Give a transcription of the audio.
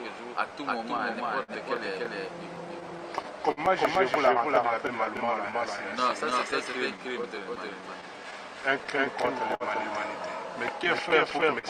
jour, à tout moment, à n'importe quel niveau. Comment jugez-vous la rentrée de l'abbé Maluma à la Non, ça c'était un crime contre l'humanité. Un crime contre l'humanité. Mais que faire pour que M.